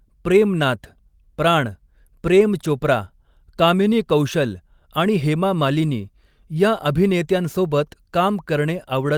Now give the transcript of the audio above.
प्रेम नाथ, प्राण, प्रेम चोप्रा, कामिनी कौशल आणि हेमा मालिनी या अभिनेत्यांसोबत काम करणे आवडत